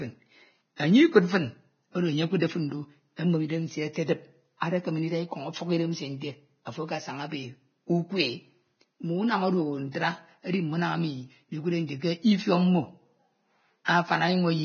firo. Enye ikud fin oro enye ekudde fin do emen idem nsie ekenyi, ekeme ndida ikọn̄ ofuk idem nsie nte ofro akasan̄a ebe ukwe e. Mme unam oro ntra edi unam emi ekudde nte ke ifiọk mmo ayam ọnyun̄ eye